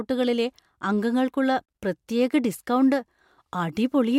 റിസോർട്ടുകളിലെ അംഗങ്ങൾക്കുള്ള പ്രത്യേക ഡിസ്കൗണ്ട് അടിപൊളിയാ.